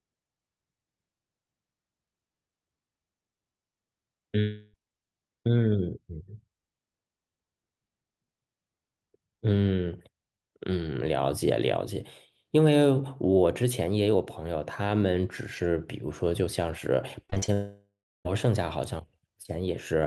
嗯嗯，嗯，了解了解，因为我之前也有朋友，他们只是比如说就像是搬迁后剩下好像钱也是